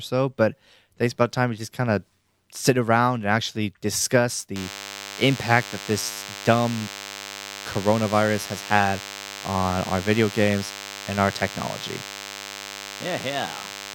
so, but I think it's about time we just kind of sit around and actually discuss the impact that this dumb coronavirus has had on our video games and our technology. Yeah, yeah,